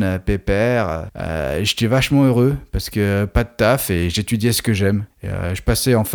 pépère. J'étais vachement heureux parce que pas de taf et j'étudiais ce que j'aime. je passais en